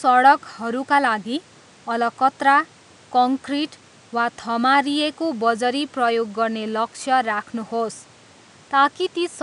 सडकहरूका लागि अलकत्रा, कङ्क्रिट, वा थमारिएको बजरी प्रयोग गर्ने लक्ष्य राख्नुहोस् ताकि ती